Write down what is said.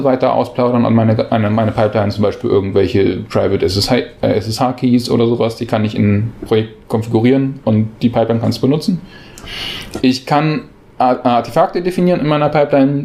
weiter ausplaudern an meine, meine, meine Pipeline zum Beispiel irgendwelche Private SSH-Keys äh, oder sowas, die kann ich in Projekt konfigurieren und die Pipeline kannst du benutzen. Ich kann Artefakte definieren in meiner Pipeline,